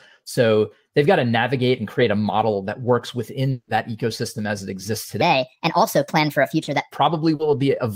So they've got to navigate and create a model that works within that ecosystem as it exists today and also plan for a future that probably will be